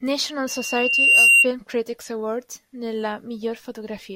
National Society of Film Critics Award alla miglior fotografia